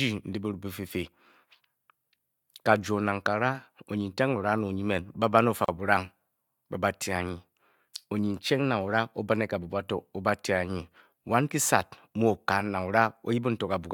ndyi byiru byifyifi kijwo nang kara ba-ba ne burang ka-bati anyi onyinishua nang ora. wan kyisat to nang ara, o-yip